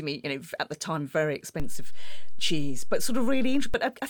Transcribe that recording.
me, you know, at the time very expensive cheese. But sort of really, but I, I